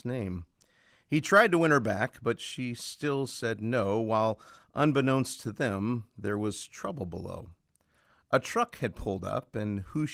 name. He tried to win her back, but she still said no, while unbeknownst to them, there was trouble below. A truck had pulled up, and who